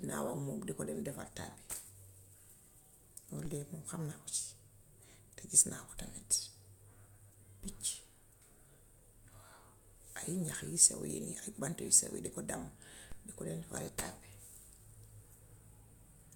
naaw ak moom di ko dem defer tàggi. Lool de moom xam naa ko si, te gis naa ko tamit. Picc, waaw.; ay ñax yu sew yi ak bant yu sew yi de ko damm de ko def ay tàggi.